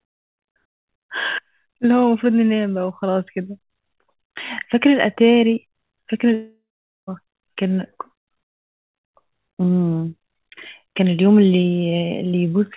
اللي هو المفروض ننام بقى وخلاص كده فاكر الاتاري فاكر كان امم كان اليوم اللي اللي يبوظ